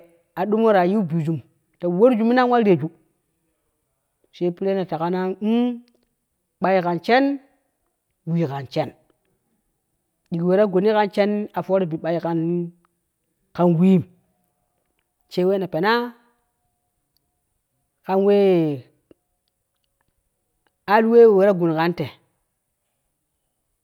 adoo mura yu bujuma ta warju mina in wa reeju, she pire ne tega na mm bai kan shen wii kan shen, diji we ta gun kan shen a fooro bi b'ai kan wiim she wee ne penaa kan wee hali wee wa ta gun kante